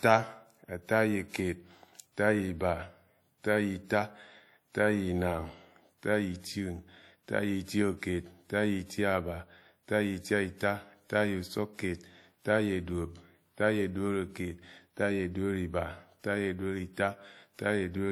ataa-ye-keed, ataa-ye-ibá, ataa-ye-ita, ataa-ye-inàng, ataa-ye-ition, ataa-ye-itioke, ataa-ye-itiàbá. ataa-ye-itiàita. ataa-ye-ùsùkkeed. ataa-ye-duop. ataa-ye-duddkeed. ataa-ye-duoloiba. ataa-ye-duoloita, ataa-ye-duoloinanf,